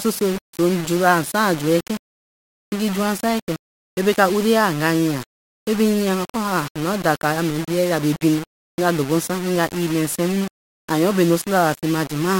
sosoe so njura nsaa juen eken, ngi juen nsan eken, ka uria kan yan, ke be yian ko nno a darka, a bae bini, nga lebo nsan nga eeye nee nsewine. Ayon bae anu osilara fiemajimaa,